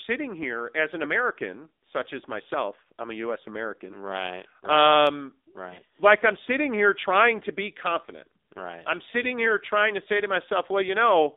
sitting here as an American, such as myself. I'm a U.S. American. Right. Right. Um, right. Like I'm sitting here trying to be confident. Right. I'm sitting here trying to say to myself, well, you know,